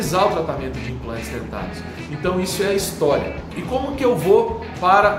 realizar o tratamento de implantes dentários. Então isso é a história. E como que eu vou para